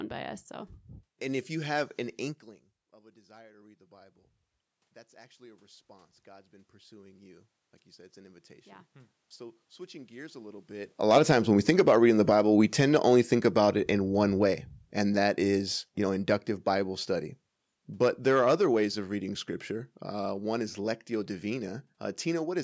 by us. So, and if you have an inkling of a desire to read the Bible, that's actually a response. God's been pursuing you like you said, it's an invitation. Yeah. Hmm. So switching gears a little bit, a lot of times when we think about reading the Bible, we tend to only think about it in one way. And that is, you know, inductive Bible study. But there are other ways of reading scripture. Uh, one is Lectio Divina. Uh, Tina, what